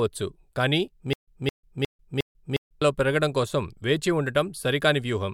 కావచ్చు, కానీ మీ మీడియాలో పెరగడం కోసం వేచి ఉండటం సరికాని వ్యూహం.